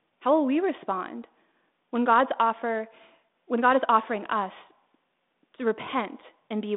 How will we respond when God's offer, when God is offering us to repent and be